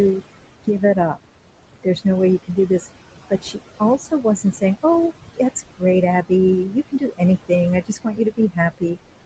you, give it up. There's no way you can do this. But she also wasn't saying, oh, that's great, Abby. You can do anything. I just want you to be happy. She